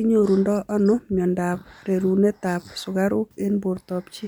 kinyorundoi anoo miondoop rerunet ap sukaruuk eng portoop chii